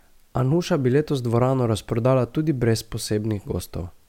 A Nuša bi letos dvorano razprodala tudi brez posebnih gostov.